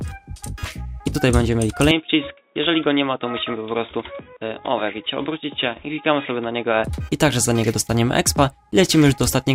i tutaj będziemy mieli kolejny przycisk. Jeżeli go nie ma, to musimy po prostu e, widzicie, obrócić się i klikamy sobie na niego E i także za niego dostaniemy expa. Lecimy już do ostatniego